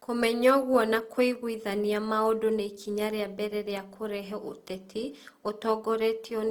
Kũmenya ũguo na kũiguithania maũndũ nĩ ikinya rĩa mbere rĩa kũrehe ũteti ũtongoretio